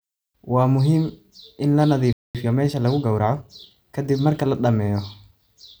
Waa muhiim in la nadiifiyo meesha lagu gowraco ka dib marka la dhammeeyo.